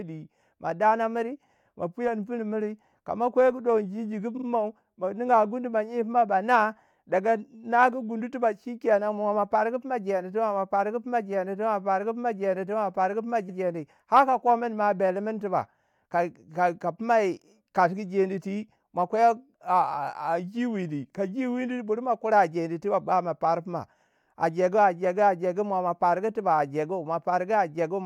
dwe, ma dana miri, ma puyan pini miri, kama kwai don ji jigu pumau, ma ninga gundu ma nyi puma bana. Daga nagu gundu tiba. shikenan mo ma pargu puma jeni tiba ma pargu pima jeni tiba ma fargu pima jedi tuba ma fargu pima jedi. har ka kumne ma belmini tiba ka- ka- ka pimai kasgu jedi twi ma kwei a- a- a ji wini. Ka ji wini bur ma kura jedi twi ma ba ma par pima. A jegu a jegu a jegu mo ma pargu tuba a jegu, mo pargu a jegu